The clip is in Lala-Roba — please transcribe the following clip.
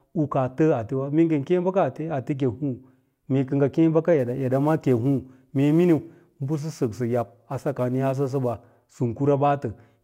u kaa tɚɚ atewa mee ngɚn kêê bɚka ate, ate kɚi hu’u mee kɚ ngɚ kêê bɚka ata eɗa kiyi hûû mee miniu bɚsɚsɚk yab a sallane yaase sɚɓa sɚn kura ɓantɚ,